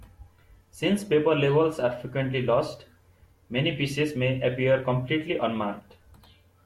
Since paper labels are frequently lost, many pieces may appear completely unmarked.